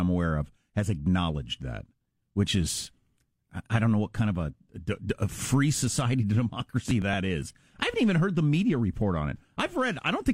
I'm aware of has acknowledged that, which is, I don't know what kind of a, a free society democracy that is. I haven't even heard the media report on it. I've read, I don't think